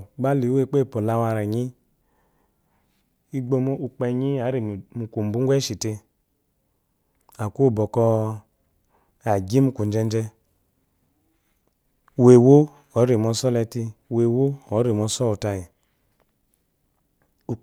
gba luyi owoekpewo lawarenyi igbomo ukpenyi arimu kubu kueshi te ak bwɔkwc agyi mukajeje wewo ɔrimɔsolete wewo ɔnmɔ sɔ wutayi